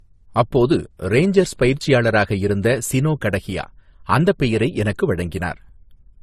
அப்போது ரேஞ்சர்ஸ் பயிற்சியாளராக இருந்த சினோ கடஹியா அந்தப் பெயரை எனக்கு வழங்கினார்.